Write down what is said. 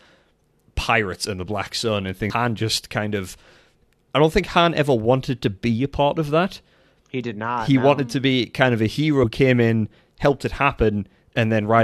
pirates and the Black Sun and things Han just kind of, I don't think Han ever wanted to be a part of that. He did not. He no. wanted to be kind of a hero who came in, helped it happen, and then right